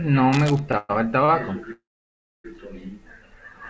no me gustaba el tabaco.